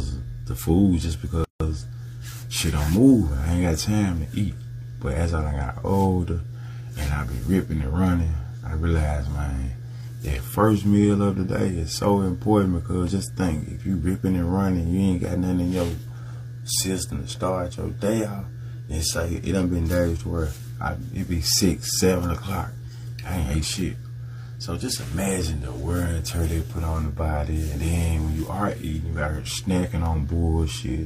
the food, just because shit i move. moving. I ain't got time to eat. But as I done got older and I be ripping and running, I realized, man, that first meal of the day is so important because just think, if you ripping and running, you ain't got nothing in your system to start your day off it's like it done been days where I it be six, seven o'clock. I ain't ate shit. So just imagine the wear and tear they put on the body, and then when you are eating, you are snacking on bullshit.